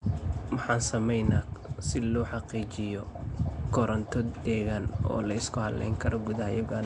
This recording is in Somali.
Maxaan sameeynaa si loo xaqiijiyo koronto deggan oo la isku halayn karo gudaha Uganda?